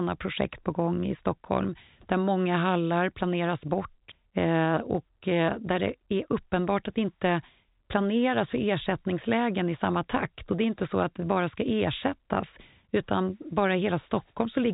sådana projekt på gång i Stockholm där många hallar planeras bort och där det är uppenbart att inte planeras för ersättningslägen i samma takt och det är inte så att det bara ska ersättas utan bara i hela Stockholm så ligger